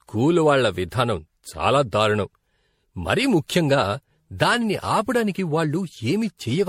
school వాళ్ళ విధానం చాలా దారుణం, మరీ ముఖ్యంగా దానిని ఆపడానికి వాళ్ళు ఏమీ